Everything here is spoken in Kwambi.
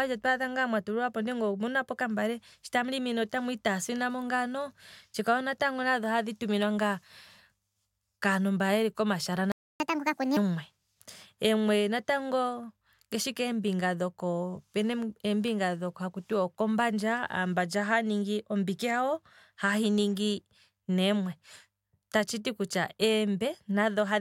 otwaadha ngaa wa tulilwapo okambale, munapo okambale shi tamu limi ne otamu taasina ngaano, tshikwawo nadho ohadhi tumwa ngaa komashala hoka kakuna eembe, em'we natango ngashi keembinga hono kati okombandja, aambandja ohaya ningi, ombike hawo ohaye hiningi nem'we, ta tshiti kutya eembe nadho ohadhi